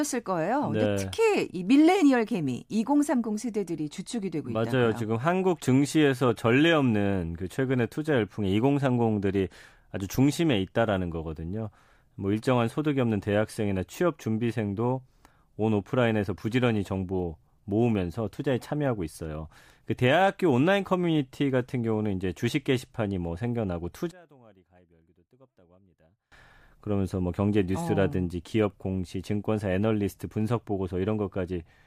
거예요. 네. 근데 특히 이 밀레니얼 개미, 2030 세대들이 주축이 되고 있다. 맞아요. 지금 한국 증시에서 전례 없는 그 최근의 투자 열풍에 2030들이 아주 중심에 있다라는 거거든요. 뭐 일정한 소득이 없는 대학생이나 취업 준비생도 온 오프라인에서 부지런히 정보 모으면서 투자에 참여하고 있어요. 그 대학교 온라인 커뮤니티 같은 경우는 이제 주식 게시판이 뭐 생겨나고 투자 동아리 가입 열기도 뜨겁다고 합니다. 그러면서 뭐 경제 뉴스라든지 어. 기업 공시, 증권사 애널리스트 분석 보고서 이런 것까지